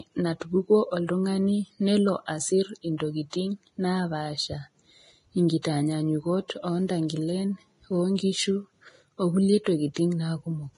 natupukuo oltung'ani nelo asir intokitin napaasha, inkitanyanyukot oo ntangilen oo nkishu o kulie tokitin naa kumok.